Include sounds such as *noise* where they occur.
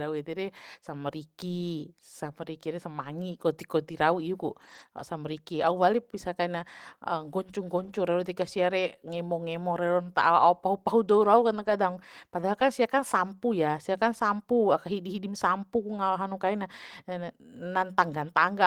rau ede re sambariki sampariki re samangi kodi kodi rau iu ku sambriki au walip misa kaina *hesitation* nggoncu nggoncu rau deka sia re ngemo ngemo reon ta awa *unintelligible* aop pahu pahu dou rau kadang padaha kan sia kan sampu ya siakan sampu aka hidi hidi ma sampu ku nga hanu kai na *hesitation* na ntangga ntangga